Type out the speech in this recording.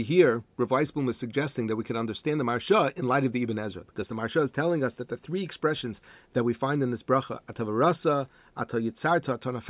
here, Rav Weisblum is suggesting that we could understand the Maharsha in light of the Ibn Ezra, because the Maharsha is telling us that the three expressions that we find in this bracha, atavarasa, atayitzarta,